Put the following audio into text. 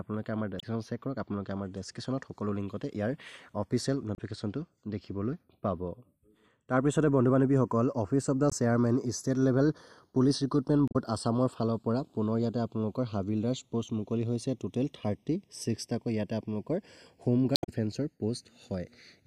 আপোনালোকে আমাৰ description check কৰক আপোনালোকে আমাৰ ডেছক্ৰিপশ্যনত সকলো লিংকতে ইয়াৰ অফিচিয়েল নটিফিকেশ্যনটো দেখিবলৈ পাব তাৰপিছতে বন্ধু বান্ধৱীসকল office of the chairman state level police recruitment board আছামৰ ফালৰ পৰা পুনৰ ইয়াতে আপোনালোকৰ হাবিলদাৰ্ছ পোষ্ট মুকলি হৈছে টোটেল থাৰ্টি ছিক্সটাকৈ ইয়াতে আপোনালোকৰ হোমগাৰ্ড ডিফেন্সৰ পোষ্ট হয়